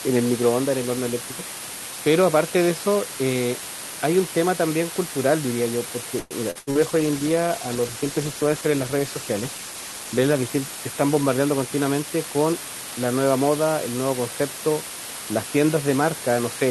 en el microondas, en el horno eléctrico. Pero aparte de eso, eh, hay un tema también cultural, diría yo, porque mira, tú ves hoy en día a los distintos influencers en las redes sociales Ves las distin- te están bombardeando continuamente con la nueva moda, el nuevo concepto, las tiendas de marca, no sé,